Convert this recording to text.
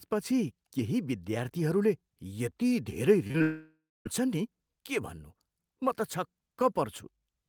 कलेजपछि केही विद्यार्थीहरूले यति धेरै ऋण हुन्छन् नि के भन्नु, म त छक्क पर्छु।